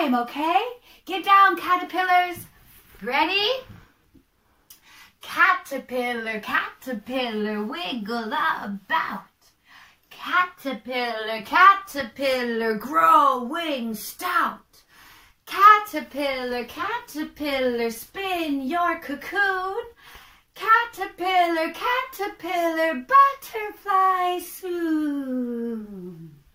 okay? Get down, caterpillars. Ready? Caterpillar, caterpillar, wiggle about. Caterpillar, caterpillar, grow wings stout. Caterpillar, caterpillar, spin your cocoon. Caterpillar, caterpillar, butterfly swoon.